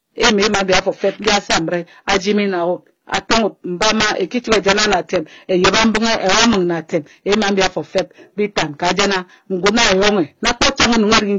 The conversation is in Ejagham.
e yim eyim abhi afo mbi ase amǝre a jimi na wut a tonghe wut mba mma e ki chǝbhe e jena na atem e yebha mbǝnghe e yo a amǝng na atem. Eyim ambi afo fep bi tan ka jena ngun a yong he na kpo changhe nong